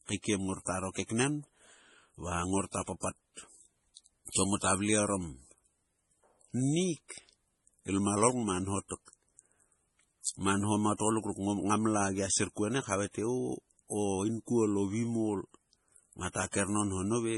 kaikiem ngortaro keknen va ngorta papat to ngota vle orom. Nniik. ilmalol ngma nho tok. Ngma nho mo tgoluk ruk ngom ngam la gia sir kuon he khavae te o-o inkuol o vimalo ngata kernonho. nove